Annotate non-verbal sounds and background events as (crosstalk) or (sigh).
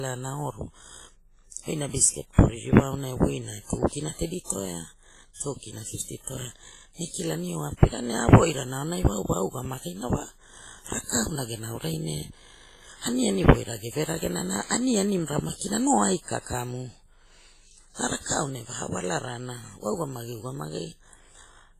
kilana oru oina bisket po (noise) ririwa auna e voina tu kina tei toea, tu kina fifti toea na e kilaio apirane a voirana aunai wa au wa augamagi wa rakauna gena aurai ne aniani voira geve ragena na anianira makina no ai ka kamu na rakauna eva walarana, wa ugamagi ugamai